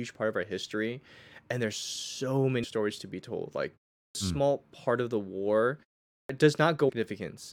part of our history, and there's so many stories to be told. Like, this mm. small part of the war that does not go significance.